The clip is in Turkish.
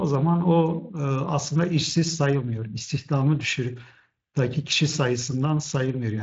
zaman o e, aslında işsiz sayılmıyor. İstihdamı düşürükteki kişi sayısından sayılmıyor